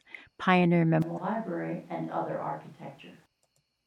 Pioneer Memorial Library, and other architecture.